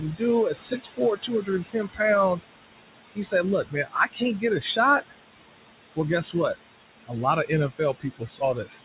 can do at 6'4, 210 pounds. He said, Look, man, I can't get a shot. Well, guess what? A lot of NFL people saw this.